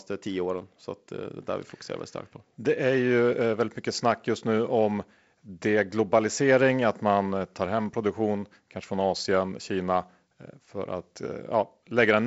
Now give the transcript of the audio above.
tio åren så att det där vi fokuserar väldigt starkt på. Det är ju väldigt mycket snack just nu om det globalisering, att man eh, tar hem produktion, kanske från Asien, Kina, eh, för att eh, ja, lägga den